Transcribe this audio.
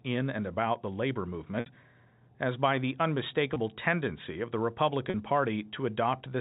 in and about the labor movement, as by the unmistakable tendency of the Republican Party to adopt the